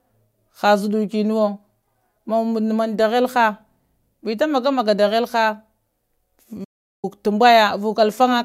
ha zaddu inawo mann dahelha vita magga dahelha vuku tambaya vukuhu alfonga